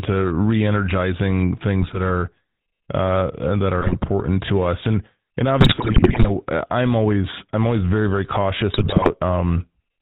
to re-energizing things that are uh, that are important to us and and obviously you know I'm always I'm always very very cautious about um